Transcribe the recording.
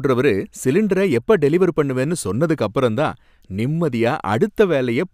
போடறவரு சிலிண்டர எப்போ டெலிவர் பண்ணுவேன்னு சொன்னதுக்கபறம்தான் நிம்மதியா அடுத்த வேலைய